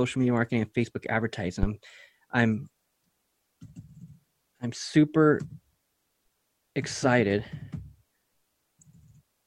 social media marketing and Facebook advertising. I'm, I'm, I'm super excited.